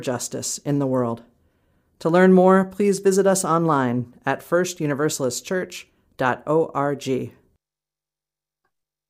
justice in the world. To learn more, please visit us online at firstuniversalistchurch.org.